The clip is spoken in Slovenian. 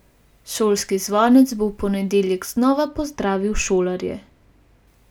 Šolski zvonec bo v ponedeljek znova pozdravil šolarje.